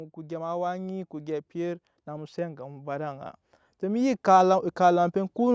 je gema awa nyi ko gyɛp opyet na se age mu ba ed'aŋa. Tɔ mi ya ovɛ ekap elam eŋke